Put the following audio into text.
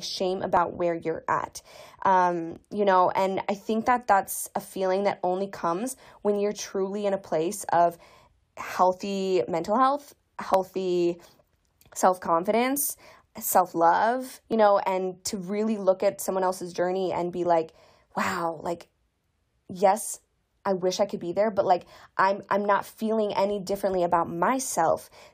shame about where you're at. Um, you know, and I think that that's a feeling that only comes when you're truly in a place of healthy mental health, healthy self confidence, self love, you know, and to really look at someone else's journey and be like, wow, like, yes, I wish I could be there, but like I'm I'm not feeling any differently about myself